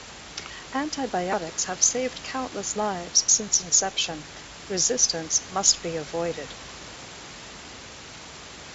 Anti-biotics have saved countless lives since inception, resistance must be avoided.